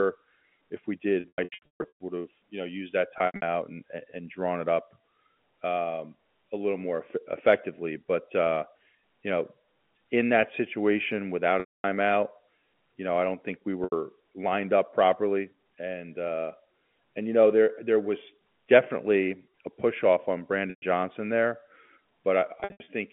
if we did, Mike Schwartz would have, you know, used that timeout and and drawn it up um, a little more effectively. But uh, you know, in that situation without timeout, you know, I don't think we were lined up properly, and uh, and you know, there there was definitely a push off on Brandon Johnson there, but I, I just think